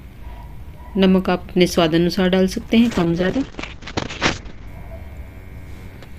नमक आप अपने स्वाद अनुसार डाल सकते हैं कम ज़्यादा